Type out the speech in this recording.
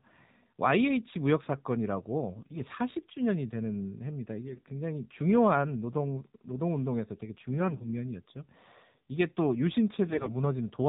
YH 무역 사건이라고 이게 40주년이 되는 해입니다. 이게 굉장히 중요한 노동 노동 운동에서 되게 중요한 국면이었죠. 이게 또 유신 체제가 무너지는